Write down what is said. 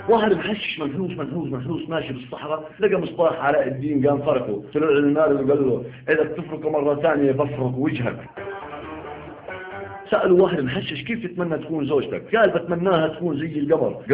واحد محشش منحوس منحوس منحوس ماشي بالصحراء لقى مصباح علاء الدين قام فرقه طلع للمال وقال له اذا بتفرقه مره ثانيه بفرق وجهك سألوا واحد محشش كيف تتمنى تكون زوجتك قال بتمناها تكون زي القمر